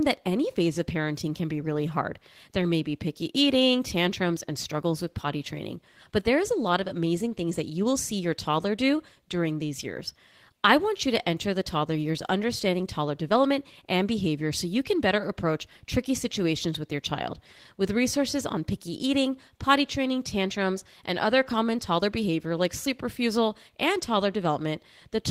that any phase of parenting can be really hard. There may be picky eating, tantrums, and struggles with potty training, but there is a lot of amazing things that you will see your toddler do during these years. I want you to enter the toddler years understanding toddler development and behavior so you can better approach tricky situations with your child. With resources on picky eating, potty training, tantrums, and other common toddler behavior like sleep refusal and toddler development, the